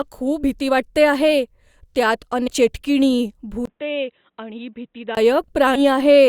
खूप भीती वाटते आहे. त्यात अनेक चेटकिणी, भुते आणि भीतीदायक प्राणी आहेत.